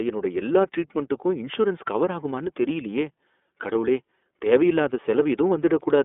என்னோட எல்லா ட்ரீட்மெண்டுக்கும் இன்சூரன்ஸ் கவர் ஆகுமானு தெரியலயே, கடவுளே! தேவையில்லாத செலவு ஏதும் வந்திடக் கூடாது